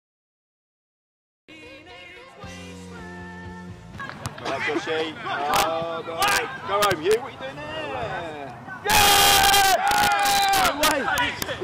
Joshy. Oh, Go home, you. What are you doing there? Yeah! No oh, way. Has